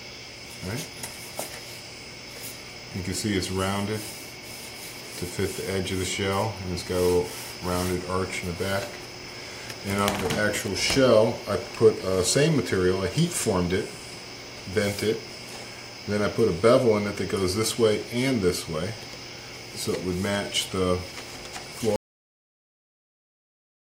You can see it's rounded to fit the edge of the shell and it's got a rounded arch in the back. And on the actual shell, I put uh, same material, I heat formed it, bent it, then I put a bevel in it that goes this way and this way so it would match the floor.